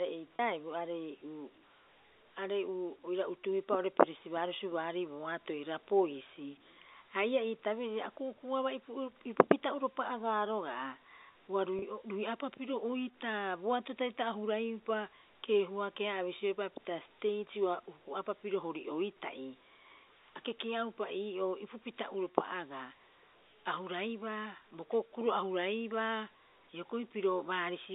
are'ei taebu aarei oira utuiupa oo'ore peresibaarusu baarii boatoi, Rapoisi. Ha ii'aa ii tabiriri a ku'uku'uabaa ipupita uropa agaa roga'a. Ua ruiaapa pirio oitaa. Boato tari'ata a huraiupa keehuakeha a bisioepa pita steits ua huku'aapa pirio hori oita'i. A kekeaupa ii'oo ipupita'uropa agaa. A huraibaa bo kokuro a huraibaa, hioko'i piro baarisi